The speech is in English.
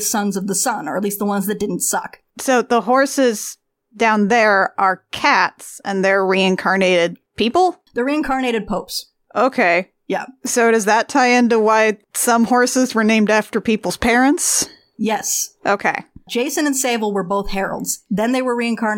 sons of the sun, or at least the ones that didn't suck. So the horses down there are cats, and they're reincarnated people? They're reincarnated popes. Okay. Yeah. So does that tie into why some horses were named after people's parents? Yes. Okay. Jason and Sable were both heralds. Then they were reincarnated